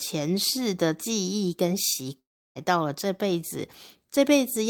前世的记忆跟习惯到了这辈子，这辈子